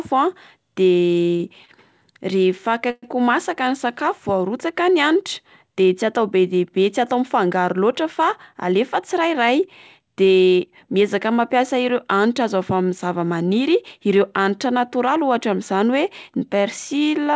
a, de rehefa akaiky ho masaka ny sakafo vao arotsaka ny hanitra de tsy atao be dia be tsy atao mifangaro loatra fa alefa tsirairay, de miezaka mampiasa ireo hanitra azo avy amin'ny zava-maniry ireo hanitra natoraly ohatra amin'izany oe :ny persila,